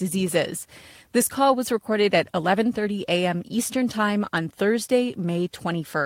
Diseases. This call was recorded at 11:30 a.m. Eastern Time on Thursday, May 21st.